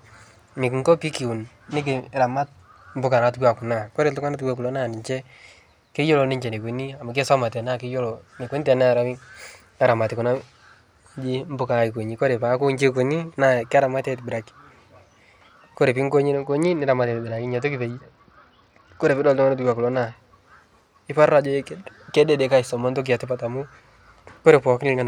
nikinkuo pikiiun nikiramat mbuka natuwaa kuna kore ltung'ana otuwaa kulo naa ninche keyuolo ninche neikoni amu keisomate naa keyuolo neikoni terawi eramati kuna ng'oji mbuka aikonyi kore peaku inchi eikoni naa keramati aitibiraki kore piikonyi nikonyi neramat aitibiraki inia toki peyie kore puudol ltung'ana otuwa kulo naa, iparu ajo e kedede kaisoma ntoki etipat amu kore pooki lng'anayo